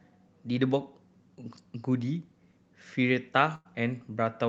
Deodeok Fritada and